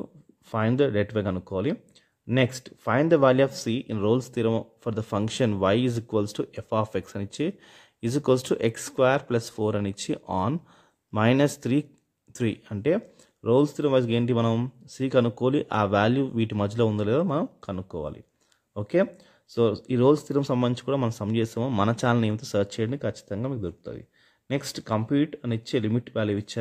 fine the డెట్ y కనుక్కోవాలి next find the value of c in Rolle's theorem for the function y is equals to f of x అని ఇచ్చి is equals to x square plus four అని ఇచ్చి on minus three three అంటే Rolle's theorem wise ఏంటి మనం C కనుక్కోవాలి ఆ value వీటి మధ్యలో ఉందో లేదో మనం కనుక్కోవాలి ఓకే సో ఈ రోల్స్ తీరం సంబంధించి కూడా మనం సమ్ చేస్తాము మన ఛానల్ ఏమిటో సెర్చ్ చేయండి ఖచ్చితంగా మీకు దొరుకుతుంది నెక్స్ట్ కంప్యూట్ అని ఇచ్చే లిమిట్ వాల్యూ ఇచ్చారు